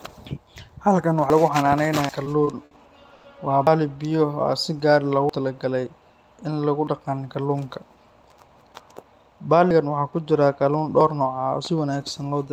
Halkan waxaa lagu xanaaneynayaa kalluun. Waa balli biyo ah oo si gaar ah loogu talagalay in lagu dhaqan kalluunka. Balligan waxaa ku jira kalluun dhowr nooc ah oo si wanaagsan loo